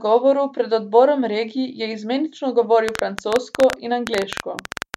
nagovoru pred Odborom regij je izmenično govoril francosko in angleško.